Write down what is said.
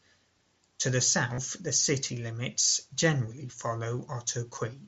To the south, the city limits generally follow Otter Creek.